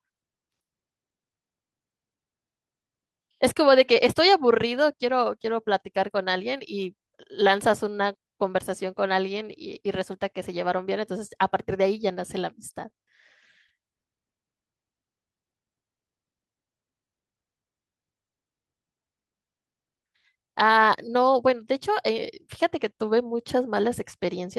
Es como de que estoy aburrido, quiero, quiero platicar con alguien y lanzas una conversación con alguien y, y resulta que se llevaron bien, entonces a partir de ahí ya nace la amistad. Ah, no, bueno, de hecho, eh, fíjate que tuve muchas malas experiencias